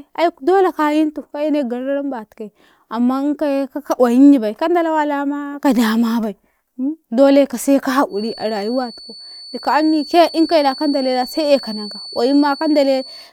ai dole ka yintu ka ene gararamba tikaye amman ikaye ka ka qwayinyibai kan dala walamaa ka damabai doleka seka haquri a rayuwatukau dika ammika inkaya da kandalaye da se ekamenka qwayimma kan dalaye